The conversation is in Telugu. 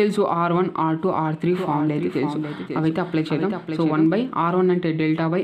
తెలుసు R one R two R three ఫామ్లు అయితే తెలుసు అవైతే అప్లై చేద్దాం so one by R one అంటే డెల్టా బై